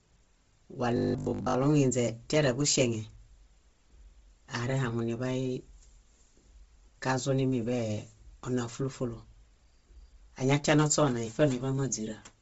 wala baluŋinźe terebuŝeŋe, arehaŋuniḃay kazuniḃee ona fúlu fúlu. Añatian ośona ífoniḃamaźira.